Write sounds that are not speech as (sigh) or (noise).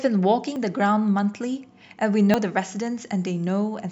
(unintelligible) walking the ground monthly and we know the residents and they know and